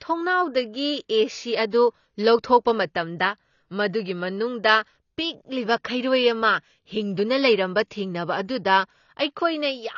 ꯊꯣꯡꯅꯥꯎꯗꯒꯤ ꯑꯦꯁꯤ ꯑꯗꯨ ꯂꯧꯊꯣꯛꯄ ꯃꯇꯝꯗ, ꯃꯗꯨꯒꯤ ꯃꯅꯨꯡꯗ ꯄꯤꯛꯂꯤꯕ ꯈꯩꯔꯣꯏ ꯑꯃ ꯍꯤꯡꯗꯨꯅ ꯂꯩꯔꯝꯕ ꯊꯦꯡꯅꯕ ꯑꯗꯨꯗ ꯑꯈꯣꯏꯅ